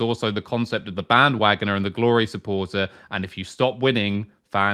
also the concept of the bandwagoner and the glory supporter. And if you stop winning, fans